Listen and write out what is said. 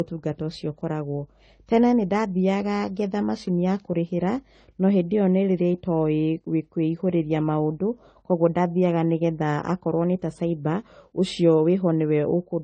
ũtungata ũcio ũkoragwo, tene nĩndathiyaga ngetha macini ya kũrĩhĩra no hĩndĩ ĩyo nĩrĩrĩa itoĩ kwĩihũrĩrĩa maũndũ, kogwo ndathiaga nĩgetha akorwo nĩ ta cyber ũcio wĩho niwe